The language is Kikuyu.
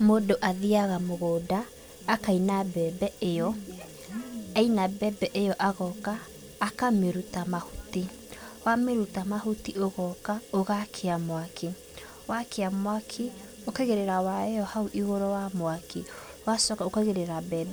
Mũndũ athiaga mũgũnda, akaina mbembe ĩyo, aina mbembe ĩyo agoka, akamĩruta mahuti. Wamĩruta mahuti ũgoka ũgakia mwaki, wakia mwaki ũkaigĩrĩra waya ĩyo hau igũrũ wa mwaki ũgacoka ũkaigĩrĩra mbembe